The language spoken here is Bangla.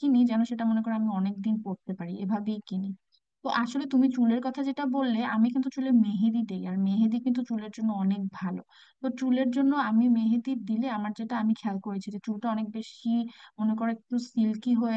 কিনি যেন সেটা মনে করো আমি অনেকদিন পরতে পারি এভাবেই কিনি তো আসলে তুমি চুলের কথা যেটা বললে আমি কিন্তু চুলে মেহেদি দেই আর মেহেদি কিন্তু চুলের জন্য অনেক ভালো তো চুলের জন্য আমি মেহেদি দিলে আমার যেটা আমি খেয়াল করেছি যে চুলটা অনেক বেশি মনে করো একটু সিল্কি হয়ে